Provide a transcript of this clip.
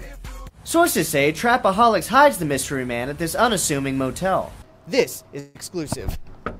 Sources say Trapaholics hides the mystery man at this unassuming motel. This is exclusive.